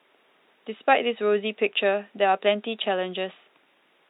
despite this rosy picture there are plenty challenges